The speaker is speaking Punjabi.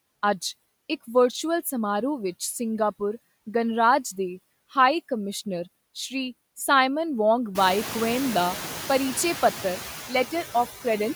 ਅੱਜ ਇੱਕ ਵਰਚੁਅਲ ਸਮਾਰੋਹ ਵਿੱਚ ਸਿੰਗਾਪੁਰ ਗਣਰਾਜ ਦੇ high commissioner Shri Simon Wong Wai Kuen ਦਾ ਪਰਿਚੈ ਪੱਤਰ ਲੈਟਰ ਆੱਫ ਕ੍ਰੇਡੈਂਸ